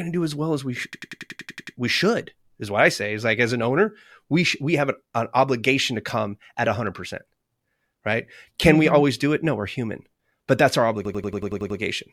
going to do as well as we sh- we should. Is what I say. Is like as an owner, we sh- we have an, an obligation to come at hundred percent, right? Can mm-hmm. we always do it? No, we're human, but that's our obligation.